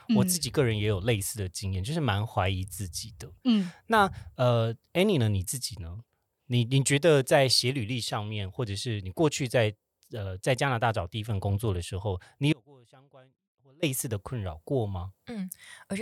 我自己个人也有类似的经验，就是蛮怀疑自己的。嗯，那呃，Annie 呢？你自己呢？你你觉得在写履历上面，或者是你过去在？呃，在加拿大找第一份工作的时候，你有类似的困扰过吗？嗯，我觉